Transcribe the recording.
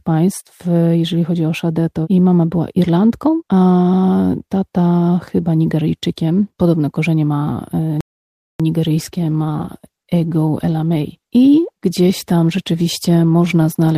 państw. Jeżeli chodzi o Shadę, to jej mama była Irlandką, a tata chyba Nigeryjczykiem. Podobne korzenie ma y, nigeryjskie, ma Ego Ella I gdzieś tam rzeczywiście można znaleźć